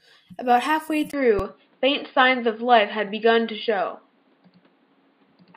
About half-way through, faint signs of life had begun to show.